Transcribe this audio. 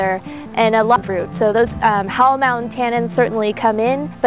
and a lot fruit so those um, Howell Mountain tannins certainly come in